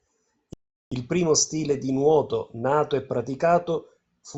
Il primo stile di nuoto “nato” e praticato fu